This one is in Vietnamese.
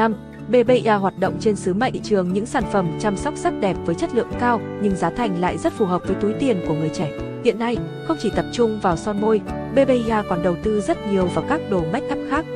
năm, BBIA hoạt động trên sứ mệnh thị trường những sản phẩm chăm sóc sắc đẹp với chất lượng cao nhưng giá thành lại rất phù hợp với túi tiền của người trẻ. Hiện nay, không chỉ tập trung vào son môi, BBIA còn đầu tư rất nhiều vào các đồ make up khác